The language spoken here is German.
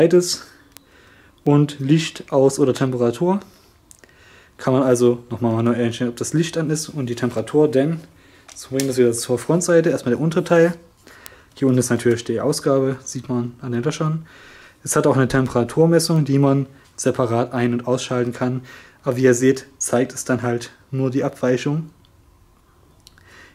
beides. Und Licht, Aus oder Temperatur. Kann man also nochmal manuell einstellen, ob das Licht an ist und die Temperatur, denn so bringen wir das wieder zur Frontseite. Erstmal der untere Teil. Hier unten ist natürlich die Ausgabe, sieht man an den Löchern. Es hat auch eine Temperaturmessung, die man separat ein- und ausschalten kann. Aber wie ihr seht, zeigt es dann halt nur die Abweichung.